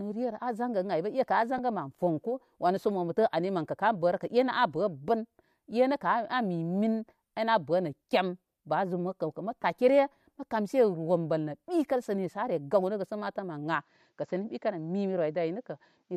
wanurerə a zangə ən ay bə ekə a zangə mən fonko wanə sə mə tə mənkə á bərrə a bərə bən. enə kə ami min en abə nə kem. Ba zum mə takure mə kamse wombəl nə ɓikəl sə ni sə are gaw nəgə sə ma tə mən akəsən i ɓikən ay. Mi mi roydəl ay nəkə